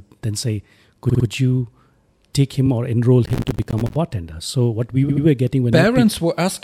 then say, Could you take him or enroll him to become a bartender. So what we were getting when parents were asking